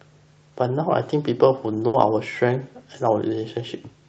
but now I think people who know our strength and our relationship